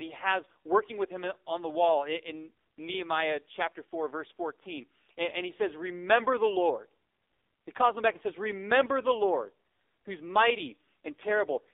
he has working with him on the wall in, in nehemiah chapter 4 verse 14 and, and he says remember the lord he calls them back and says remember the lord who's mighty and terrible